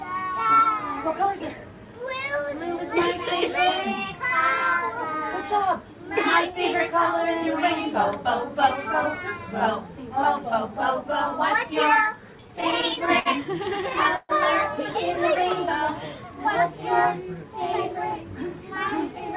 sky. What color is it? Blue. Blue is my favorite color. Good job. My favorite color in the rainbow. Bo, bo, bo, bo. Color in the rainbow. What's your favorite? My favorite